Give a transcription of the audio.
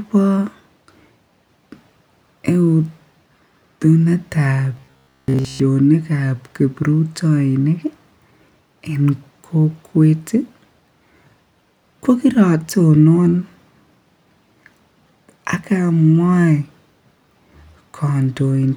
etunetab boishonikab kiprutoinik en kokwet ko kirotonon ak amwai kondointet